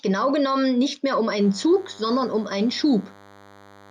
genau genommen nicht mehr um einen Zug sondern um einen Schub.